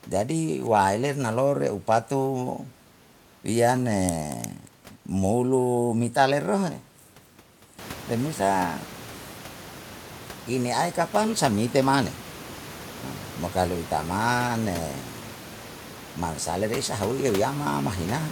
jadi waele na lore upatu iyane moulu mitaleraha, remesa iniae kapan samnite mane mo kalu i tamang mansale risa hawiyu yama mahina